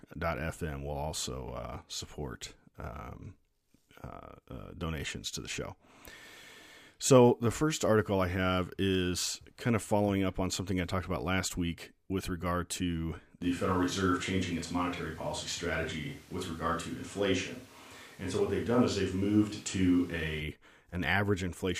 Anchor.fm will also uh, support um, donations to the show. So the first article I have is kind of following up on something I talked about last week with regard to the Federal Reserve changing its monetary policy strategy with regard to inflation. And so what they've done is they've moved to a an average inflation